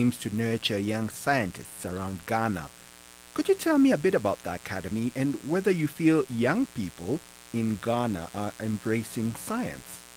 aims to nurture young scientists around Ghana. Could you tell me a bit about the academy and whether you feel young people in Ghana are embracing science?